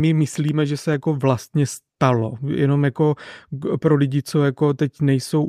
my myslíme, že se jako vlastně stalo. Jenom jako pro lidi, co jako teď nejsou